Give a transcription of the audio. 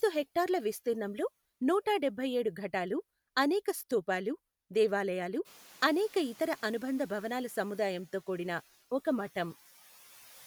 హెక్టార్ల విస్తీర్ణంలో నూట డబ్బైఏడు ఘటాలు, అనేక స్థూపాలు, దేవాలయాలు, అనేక ఇతర అనుబంధ భవనాల సముదాయంతో కూడిన ఒక మఠం.